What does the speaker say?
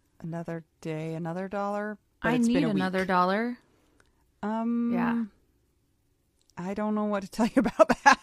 Another day, another dollar. I need another week. dollar. Um. Yeah. I don't know what to tell you about